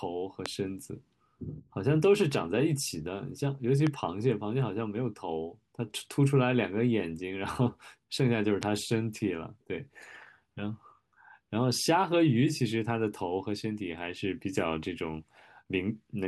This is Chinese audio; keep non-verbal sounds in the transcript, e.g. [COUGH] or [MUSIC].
头和身子，好像都是长在一起的。你像，尤其螃蟹，螃蟹好像没有头，它突突出来两个眼睛，然后 [LAUGHS] 剩下就是它身体了。对，然后然后虾和鱼，其实它的头和身体还是比较这种明能